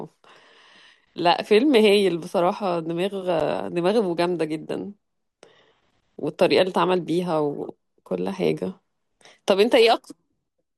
لا فيلم هايل بصراحة دماغ دماغه جامدة جدا والطريقة اللي اتعمل بيها وكل حاجة طب انت ايه اكتر